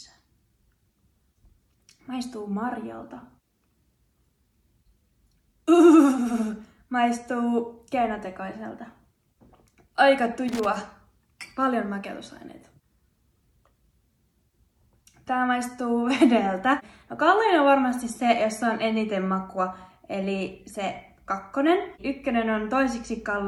Maistuu marjalta. maistuu keinotekoiselta. Aika tujua. Paljon makeutusaineita. Tää maistuu vedeltä. No kallein on varmasti se, jossa on eniten makua, eli se kakkonen. Ykkönen on toisiksi